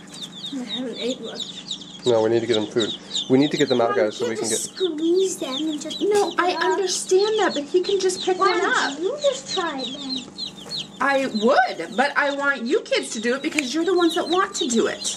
I haven't ate much. No, we need to get them food. We need to get them out, guys, so we can get. Squeeze them and just. No, I understand that, but he can just pick Why one up. You just try it then. I would, but I want you kids to do it because you're the ones that want to do it.